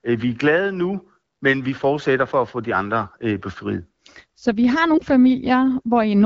Øh, vi er glade nu, men vi fortsætter for at få de andre øh, befriet. Så vi har nogle familier, hvor i